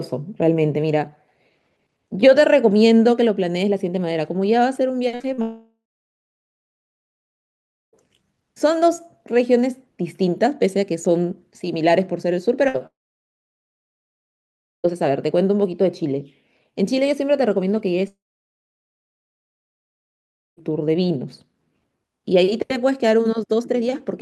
realmente, mira. Yo te recomiendo que lo planees de la siguiente manera. Como ya va a ser un viaje ma- son dos regiones distintas, pese a que son similares por ser el sur, pero Entonces, a ver, te cuento un poquito de Chile. En Chile yo siempre te recomiendo que llegues tour de vinos. Y ahí te puedes quedar unos dos, tres días porque